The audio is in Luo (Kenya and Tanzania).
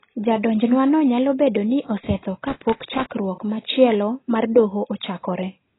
Jadonjnwano nyalo bedo ni osetho kapok chokruok machielo mar doho ochokore.